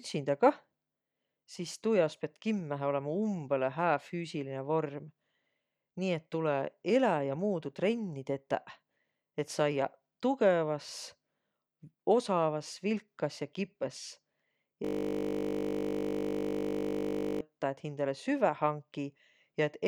ütsindä kah, sis tuujaos piät kimmähe olõma umbõlõ hää füüsiline vorm. Nii et tulõ eläjä muudu trenni tetäq, et saiaq tugõvas, osavas, vilkas ja kipõs. Ja võttaq, et hindäle süvväq hankiq ja et